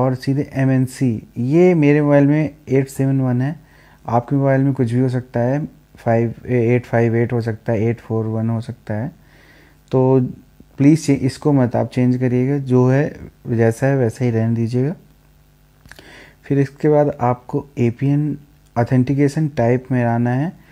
और सीधे M N C ये मेरे मोबाइल में एट सेवन वन है आपके मोबाइल में कुछ भी हो सकता है फाइव एट फाइव एट हो सकता है एट फोर वन हो सकता है तो प्लीज़ इसको मत आप चेंज करिएगा जो है जैसा है वैसा ही रहने दीजिएगा फिर इसके बाद आपको A P N authentication type में आना है